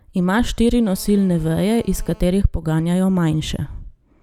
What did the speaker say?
Ima štiri nosilne veje, iz katerih poganjajo manjše.